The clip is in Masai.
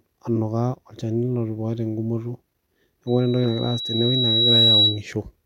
anukaa olchani lotipikaki engumoto. Neeku wore entoki nakira aas tenewoji naa kekirae aunisho.